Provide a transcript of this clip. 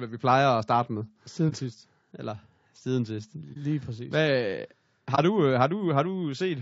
hvad vi plejer at starte med. Siden sidst. Eller siden sidst. Lige præcis. Hvad, har, du, øh, har, du, har du set,